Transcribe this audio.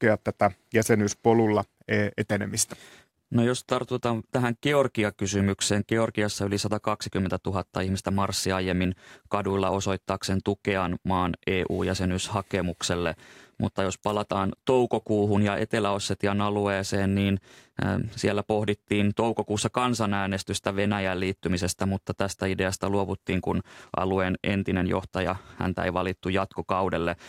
tukea tätä jäsenyyspolulla e, etenemistä. No jos tartutaan tähän Georgia-kysymykseen, Georgiassa yli 120 000 ihmistä marssi aiemmin kaduilla osoittaakseen tukeaan maan EU-jäsenyyshakemukselle. Mutta jos palataan toukokuuhun ja Etelä-Ossetian alueeseen, niin siellä pohdittiin toukokuussa kansanäänestystä Venäjän liittymisestä, mutta tästä ideasta luovuttiin, kun alueen entinen johtaja, häntä ei valittu jatkokaudelle.